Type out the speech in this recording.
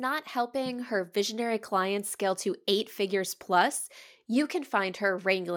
not helping her visionary clients scale to eight figures plus, you can find her wrangling